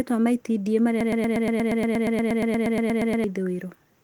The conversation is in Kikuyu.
ma itindiĩ marĩa ithũĩro